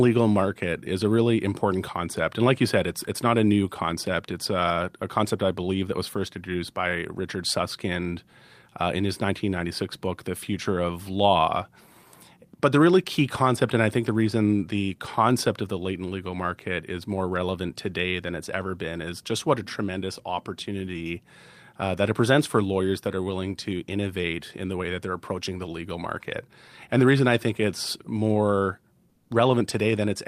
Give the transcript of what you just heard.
legal market is a really important concept, and like you said, it's it's not a new concept. It's a, uh, a concept I believe that was first introduced by Richard Susskind uh, in his 1996 book, The Future of Law. But the really key concept, and I think the reason the concept of the latent legal market is more relevant today than it's ever been, is just what a tremendous opportunity uh, that it presents for lawyers that are willing to innovate in the way that they're approaching the legal market. And the reason I think it's more relevant today than it's